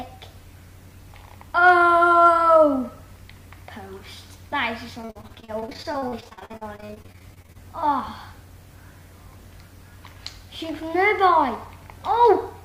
Oh! Post. That is just unlucky. I so wish that had gone in. Oh. Shoot from there, boy. Oh!